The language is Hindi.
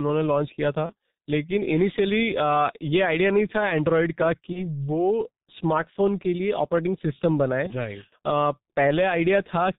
उन्होंने लॉन्च किया था लेकिन इनिशियली ये आइडिया नहीं था एंड्रॉयड का कि वो स्मार्टफोन के लिए ऑपरेटिंग सिस्टम बनाए right. पहले आइडिया था